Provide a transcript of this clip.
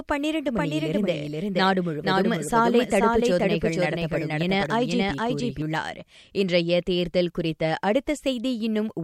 பன்னிரண்டு மணியிலிருந்து நாடு முழுவதும் சாலை தடுப்பு சோதனைகள் நடத்தப்படும் என ஐஜிபி கூறியுள்ளார் இன்றைய தேர்தல் குறித்த அடுத்த செய்தி இன்னும்